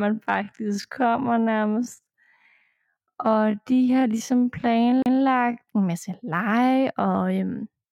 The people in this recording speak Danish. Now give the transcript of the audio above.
man faktisk kommer nærmest. Og de har ligesom planlagt en masse lege og øhm,